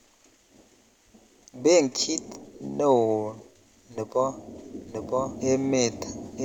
Benkit neo nebo emetab